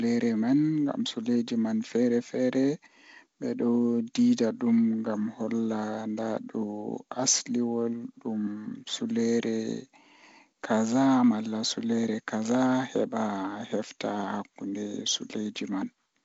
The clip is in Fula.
hoore ngal ko njamaaji rewɓe.